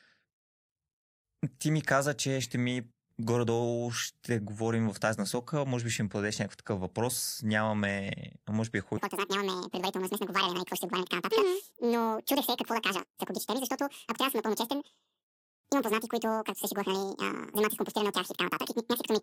ти ми каза, че ще ми горе-долу ще говорим в тази насока. Може би ще им подадеш някакъв такъв въпрос. Нямаме, може би е хората знаят, нямаме предварително, не сме се наговаряли, нали, какво ще си отговаряме и така нататък. Mm-hmm. Но чудех се какво да кажа за екологични теми, защото ако трябва да съм напълно честен, Имам познати, които, както се шегувахме, нали, а, занимават се с компостиране от тях и така нататък. И някакси като ме,